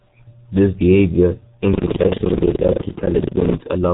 This behavior, in conjunction with their darkly-colored wings, allow